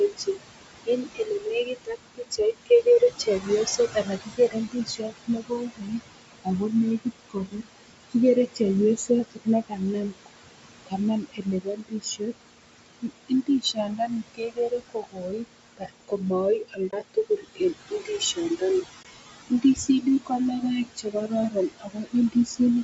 cheechen eng olelekit ak pikchait kekere ndisiot nekokoi akolekit kokong kikere chepyoset nekanam olepo ndisiot ndishondoni kekere kokoi akomai olda tugul eng ndisiondoni ndisinik ko logoek chekororon ako ndisinik